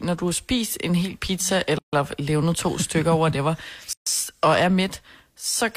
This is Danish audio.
når du har spist en hel pizza, eller levnet to stykker, whatever, og er midt, så